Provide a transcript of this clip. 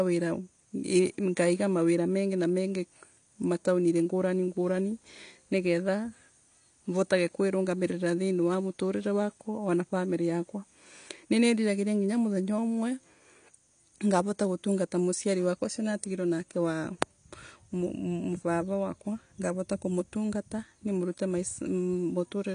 ngaiga mawira mengi na mengi matauri ngurani ngurani nigetha mvotage kwirungamirira thiini wa muturire wakwa ana family yakwa. Niniriragiria nginya muthenya